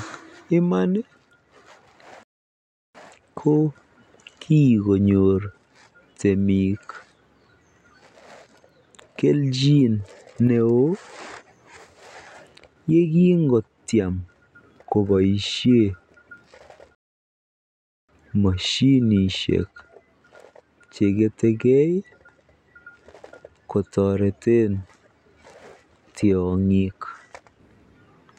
iman ko kikonyor temik keljin neoo yekingotiem koboisie mosiinisiek chegetegei kotoretei tiong'ik